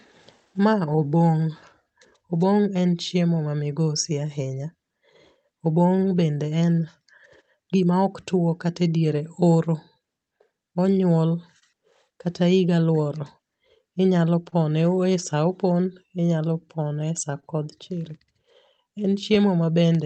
Ma obong', obong' en chiemo ma migosi ahinya, obong' bende en gima oktwo kata idiere oro onyuol kata higa luoro inyalo pone e sa opon inyalo pone e sa kodh chiri, en chiemo mabende